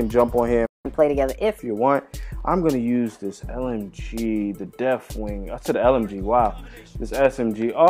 can jump on here and play together if you want. I'm gonna use this LMG, the Deathwing. I said LMG. Wow. This SMG.